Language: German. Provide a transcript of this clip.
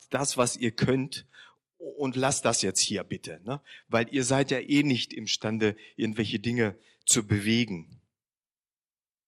das, was ihr könnt und lasst das jetzt hier bitte, ne? weil ihr seid ja eh nicht imstande, irgendwelche Dinge zu bewegen.